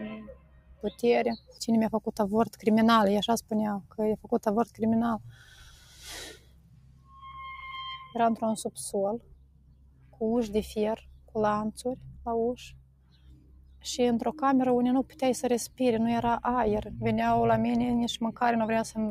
în putere. Cine mi-a făcut avort criminal, e așa spunea, că e a făcut avort criminal. Era într-un subsol, cu uși de fier, cu lanțuri la uși și într-o cameră unde nu puteai să respiri, nu era aer. Veneau la mine, nici mâncare nu vrea să-mi,